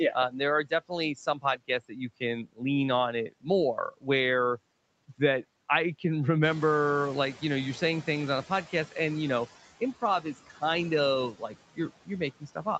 yeah um, there are definitely some podcasts that you can lean on it more where that i can remember like you know you're saying things on a podcast and you know improv is kind of like you're you're making stuff up.